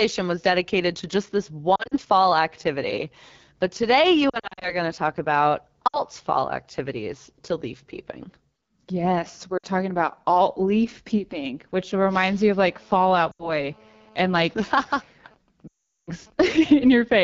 was dedicated to just this one fall activity. But today, you and I are going to talk about alt fall activities to leaf peeping. Yes, we're talking about alt leaf peeping, which reminds me of like Fall Out Boy and like bangs in your